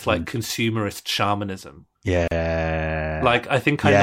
like mm. consumerist shamanism. Yeah. Like I think I yeah,